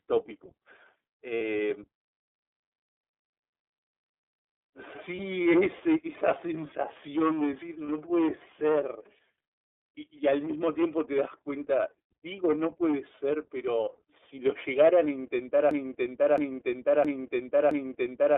distópico. Eh, sí, ese, esa sensación de decir, no puede ser. Y, y al mismo tiempo te das cuenta, digo, no puede ser, pero si lo llegaran a intentar